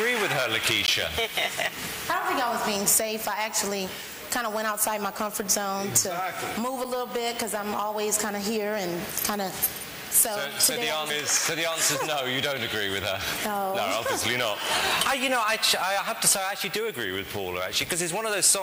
agree with her, Lakisha? I don't think I was being safe. I actually kind of went outside my comfort zone exactly. to move a little bit because I'm always kind of here and kind of so, so, so the answer is, so the answer is no, you don't agree with her. No, no obviously not. I, you know, I, I have to say I actually do agree with Paula actually because it's one of those